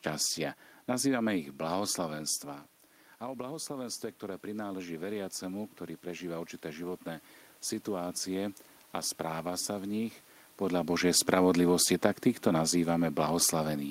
šťastia. Nazývame ich blahoslavenstva. A o blahoslavenstve, ktoré prináleží veriacemu, ktorý prežíva určité životné situácie a správa sa v nich podľa Božej spravodlivosti, tak týchto nazývame blahoslavenými.